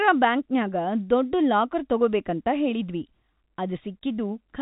ಬ್ಯಾಂಕ್‌ನ್ಯಾಗ ದೊಡ್ಡ್ ಲಾಕರ್‌ ತೊಗೊಬೇಕಂತ ಹೇಳಿದ್ವಿ, ಅದ್‌ ಸಿಕ್ಕಿದ್ದು